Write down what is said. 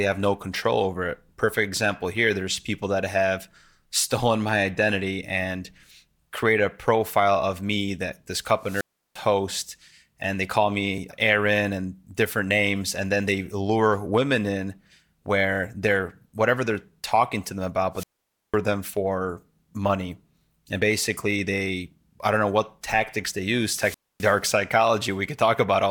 have no control over it perfect example here there's people that have stolen my identity and create a profile of me that this cup host and they call me Aaron and different names, and then they lure women in where they're whatever they're talking to them about, them for money. And basically, they I don't know what tactics they use, psychology. We could talk about all